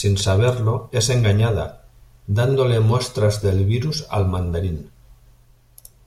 sin saberlo, es engañada, dándole muestras del virus al Mandarín.